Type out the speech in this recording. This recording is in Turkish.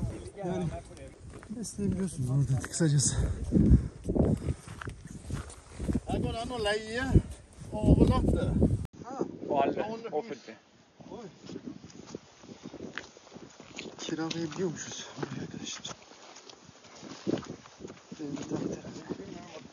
yani besleyebiliyorsunuz orada kısacası. Jeg går an å leie og overnatte. På alle offentlig. Kiralayabiliyormuşuz arkadaşlar.